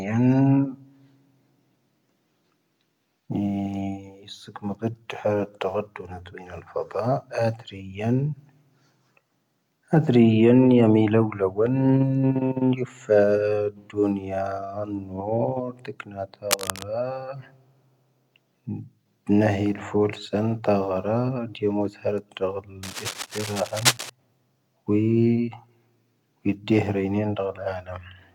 ⵉⵙⴽⵎⴰⵇⵉⴷⵀⴰ ⵜⴰⵇⴰⴷⵓⵏ ⴰⴷⵡⵉⵏⴰ ⵍⴼⴰⴱⴰ, ⴰⴷⵔⵉⵢⴰⵏ, ⴰⴷⵔⵉⵢⴰⵏ ⵢⴰⵎⵉ ⵍⵡⵍⴰ ⵡⴰⵏ ⵢⵓⴼⴰⴷ ⴷⵓⵏⵢⴰⴰⵏ ⵡⴰ ⴰⵔⵜⵉⴽⵏⴰ ⵜⴰⵇⴰⵔⴰ, ⵏⴰⵀⵉ ⵍⴼⵓⵔⵙⴰⵏ ⵜⴰⵇⴰⵔⴰ, ⵊⴰⵎⵓⵣⵀⴰ ⵔⴰ ⵜⴰⵇⴰⴷⵓ ⵉⵍⴽⵀⵜⵉⵔⴰⴰⵏ, ⵡⵉ ⵉⴷⴷⵉⵢⴻⵀⵔⴻⵉⵏ ⵢⴰⵏⴷⵔⴰⵏⴰ.